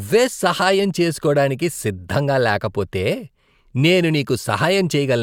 నువ్వే సహాయం చేసుకోడానికి సిద్ధంగా లేకపోతే నేను నీకు సహాయం చేయగలనని